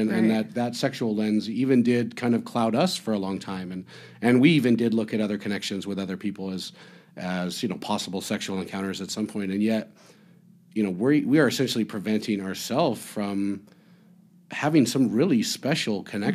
And, right. and that, that sexual lens even did kind of cloud us for a long time. And, and we even did look at other connections with other people as, as, you know, possible sexual encounters at some And yet, you know, we we are essentially preventing ourselves from having some really special connections